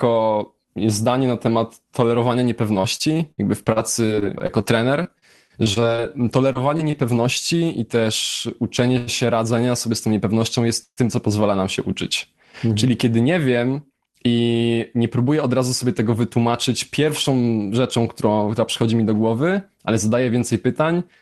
tylko zdanie na temat tolerowania niepewności, jakby w pracy jako trener, że tolerowanie niepewności i też uczenie się radzenia sobie z tą niepewnością jest tym, co pozwala nam się uczyć. Mhm. Czyli kiedy nie wiem, i nie próbuję od razu sobie tego wytłumaczyć pierwszą rzeczą, która, która przychodzi mi do głowy, ale zadaję więcej pytań,